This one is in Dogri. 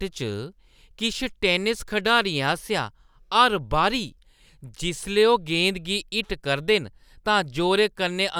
च किश टेनिस खडारियें आसेआ हर बारी जिसलै ओह् गेंद गी हिट करदे न तां जोरै कन्नै